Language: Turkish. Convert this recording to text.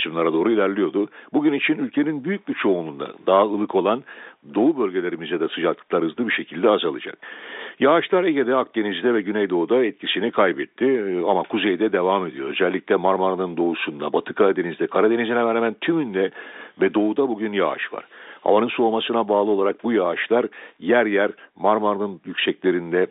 kesimlere doğru ilerliyordu. Bugün için ülkenin büyük bir çoğunluğunda daha ılık olan doğu bölgelerimize de sıcaklıklar hızlı bir şekilde azalacak. Yağışlar Ege'de, Akdeniz'de ve Güneydoğu'da etkisini kaybetti e, ama kuzeyde devam ediyor. Özellikle Marmara'nın doğusunda, Batı Karadeniz'de, Karadeniz'in hemen hemen tümünde ve doğuda bugün yağış var. Havanın soğumasına bağlı olarak bu yağışlar yer yer Marmara'nın yükseklerinde